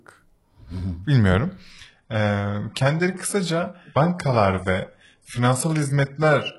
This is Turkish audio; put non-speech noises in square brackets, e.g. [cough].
[laughs] bilmiyorum. Kendileri kısaca bankalar ve finansal hizmetler